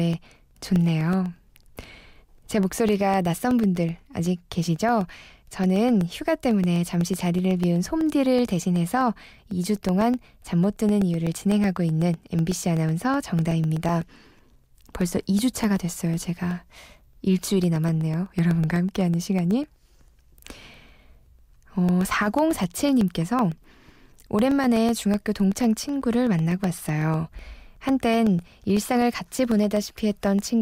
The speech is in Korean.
노래 좋네요. 제 목소리가 낯선 분들 아직 계시죠? 저는 휴가 때문에 잠시 자리를 비운 솜디를 대신해서 2주 동안 잠 못 드는 이유를 진행하고 있는 MBC 아나운서 정다입니다. 벌써 2주차가 됐어요, 제가. 일주일이 남았네요. 여러분과 함께하는 시간이. 어, 4047님께서 오랜만에 중학교 동창 친구를 만나고 왔어요. 한땐 일상을 같이 보내다시피 했던